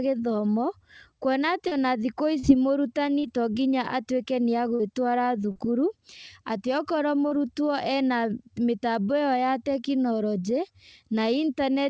gĩthomo, kuona atĩ ona thikũ ici mũrutani to nginya atuĩke nĩegwĩtwara thukuru, atĩ okorwo mũrutwo ena mĩtambo ĩyo ya tekinoronjĩ na intaneti